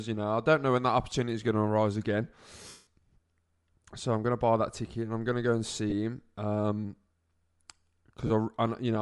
you know, I don't know when that opportunity is going to arise again. So I'm going to buy that ticket and I'm going to go and see him. Um, because I, I, you know,